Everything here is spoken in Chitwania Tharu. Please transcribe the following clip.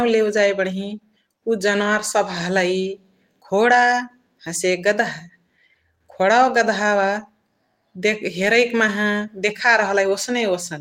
लेवे जै बणही । उवा जनावर सभ हलही घोडा हसे गदहा । घोडवा, गदहावा हेरै कि माहा देखार हलही ओसने ओसने